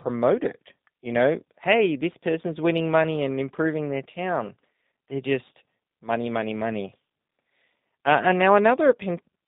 promote it. You know, hey, this person's winning money and improving their town. They're just money, money, money. Uh, and now another